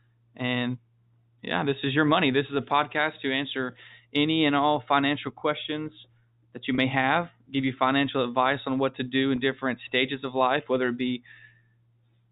And yeah, this is Your Money. This is a podcast to answer any and all financial questions that you may have, give you financial advice on what to do in different stages of life, whether it be